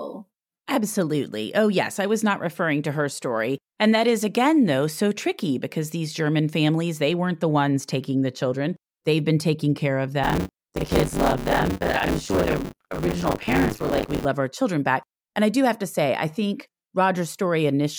Absolutely. Oh, yes. I was not referring to her story. And that is, again, though, so tricky because these German families, they weren't the ones taking the children. They've been taking care of them. The kids love them. But I'm sure the original parents were like, we'd love our children back. And I do have to say, I think Roger's story